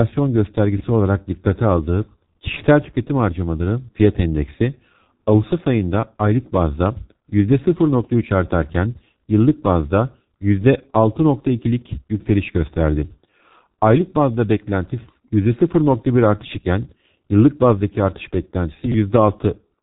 enflasyon göstergesi olarak dikkate aldığı kişisel tüketim harcamaları fiyat endeksi Ağustos ayında aylık bazda %0.3 artarken yıllık bazda %6.2'lik yükseliş gösterdi. Aylık bazda beklenti %0.1 artış iken yıllık bazdaki artış beklentisi %6